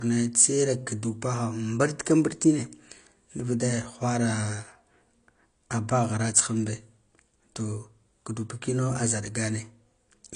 tsitsa era kadu paha mbar ka mbartine nu vude whara a bah ghira tsihan ɓi to gudup kino a zalfana